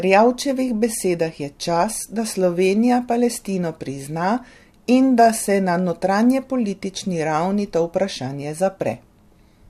Erjavčevih besedah je čas, da Slovenija Palestino prizna in da se na notranjepolitični ravni to vprašanje zapre.